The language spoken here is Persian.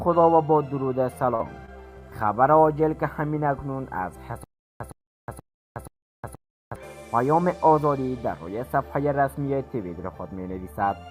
خدا و با درود سلام خبر عاجل که همین اکنون از حسارک پیام آزادی در روی صفحه رسمی تویتر خود می نویسد